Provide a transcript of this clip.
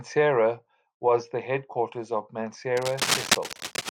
Mansehra was the headquarters of Mansehra "Tehsil".